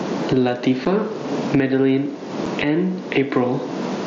Latifah Madelyn and April